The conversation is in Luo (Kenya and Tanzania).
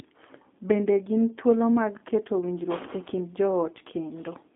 Bende gin thuolo mag keto winjruok e kind joot kendo,